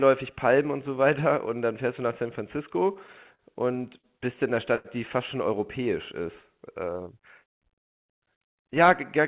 weitläufig Palmen und so weiter. Und dann fährst du nach San Francisco und bist in einer Stadt, die fast schon europäisch ist. Äh, ja, g- ja,